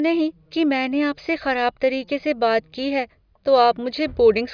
नहीं कि मैंने आपसे खराब तरीके से बात की है, तो आप मुझे बोर्डिंग